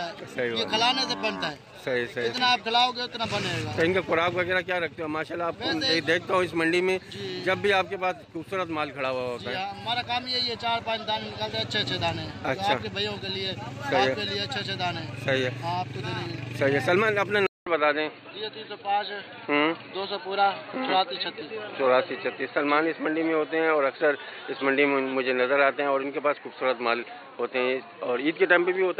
है ये खिलाने से बनता है सही सही जितना आप खिलाओगे उतना बनेगा तो इनका खुराक वगैरह क्या रखते हो माशाल्लाह आप देखता हूँ इस मंडी में जब भी आपके पास खूबसूरत माल खड़ा हुआ होता है हमारा काम यही है चार पाँच दाने निकालते अच्छे अच्छे दाने अच्छा आपके भैया के लिए अच्छे अच्छे दाने सही है आपको सही है सलमान अपना नंबर बता दें तीन सौ पाँच हम्म। दो सौ पूरा चौरासी छत्तीस चौरासी छत्तीस सलमान इस मंडी में होते हैं और अक्सर इस मंडी में मुझे नज़र आते हैं और इनके पास खूबसूरत माल होते हैं और ईद के टाइम पे भी होता